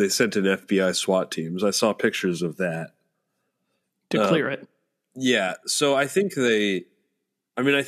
they sent in FBI SWAT teams. I saw pictures of that to uh, clear it. Yeah, so I think they I mean I